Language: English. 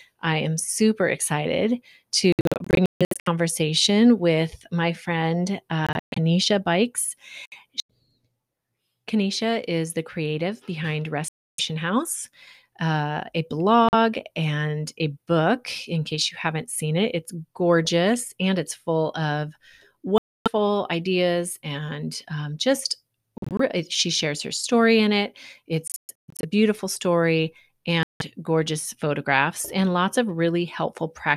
I am super excited to bring you this conversation with my friend, uh, Kennesha Buycks. Kennesha is the creative behind Restoration House, uh, a blog and a book, in case you haven't seen it. It's gorgeous and it's full of wonderful ideas and um, just she shares her story in it. It's it's a beautiful story and gorgeous photographs, and lots of really helpful